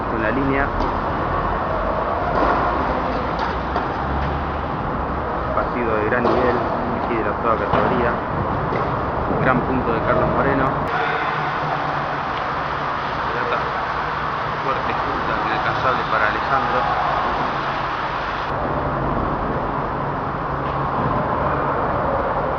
en la línea. Partido de gran nivel, aquí de la octava categoría. Gran punto de Carlos Moreno. Pelota fuerte, justa, inalcanzable para Alejandro.